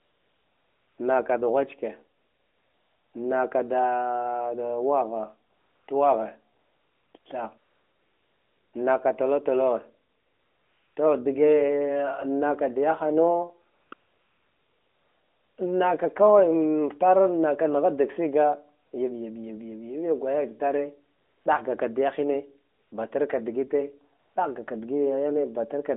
in nakad ghwaceke naka da waghtuwaghe tha naka tolotolowe naka diya hana naka kawaye futura nigha digsiga vit vit vit nivitare dah gaka diyahine batirka digite dah gaka diyahine batirka digite dah gaka diyane batirka